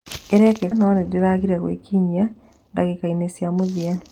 Ĩrekĩkaga no nĩndĩragire gwĩkinyia ndagĩkainĩ cia mũthia